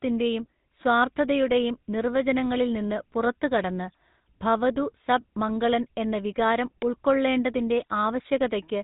സ്വാർഥതയുടെയും നിർവചനങ്ങളിൽ നിന്ന് പുറത്തുകടന്ന് ഭവതു സബ് മംഗളൻ എന്ന വികാരം ഉൾക്കൊള്ളേണ്ടതിന്റെ ആവശ്യകതയ്ക്കു